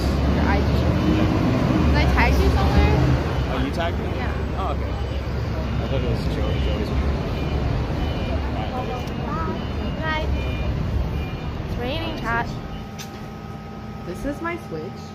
Your ID. Did I tag you somewhere? Oh, you tagged me? Yeah. Oh, okay. I thought it was Joey. Joey's. Bye. Bye. Night. It's raining, Todd this is my Switch